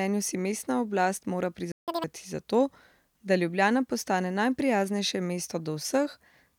mnenju si mestna oblast mora prizadevati za to, da Ljubljana postane najprijaznejše mesto do vseh,